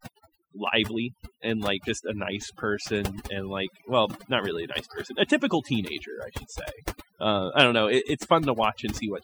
lively and like just a nice person and like well not really a nice person a typical teenager i should say uh, i don't know it, it's fun to watch and see what